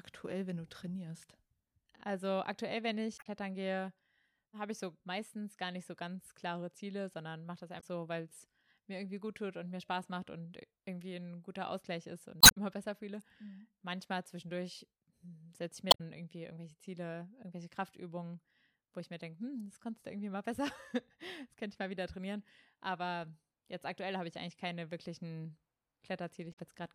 aktuell, wenn du trainierst? Also aktuell, wenn ich klettern gehe, habe ich so meistens gar nicht so ganz klare Ziele, sondern mache das so, weil es mir irgendwie gut tut und mir Spaß macht und irgendwie ein guter Ausgleich ist und immer besser fühle. Mhm. Manchmal zwischendurch setze ich mir dann irgendwie irgendwelche Ziele, irgendwelche Kraftübungen, wo ich mir denke, hm, das konntest du irgendwie mal besser, das könnte ich mal wieder trainieren. Aber jetzt aktuell habe ich eigentlich keine wirklichen Kletterziele. jetzt gerade